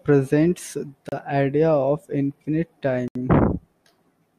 presents the idea of infinite time.